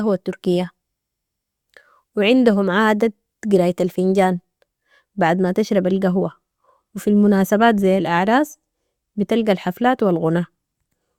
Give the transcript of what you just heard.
التركية وعندهم عادة قراية الفنجان بعد ما تشرب القهوة و في المناسبات زي ال اعراس بتلقى الحفلات و الغناء